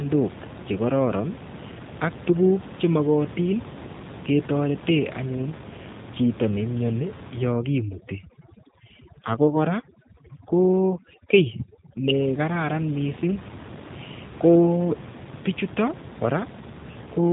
kitandok chekororon ak tukuk chemokotin ketoret anyun chito neimyoni yo kimuti ako kora ko kii nekararan mising' ko bichutok kora ko